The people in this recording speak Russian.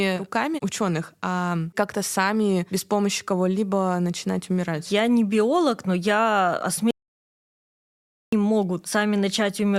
руками ученых, а как-то сами без помощи кого-либо начинать умирать. Я не биолог, но я осмелюсь могут сами начать